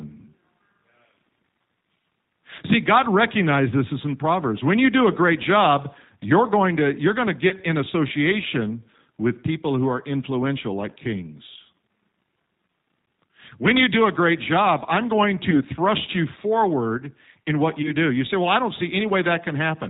See, God recognizes this in Proverbs. When you do a great job, you're going to, you're going to get in association with people who are influential, like kings. When you do a great job, I'm going to thrust you forward in what do. You say, Well, I don't see any way that can happen.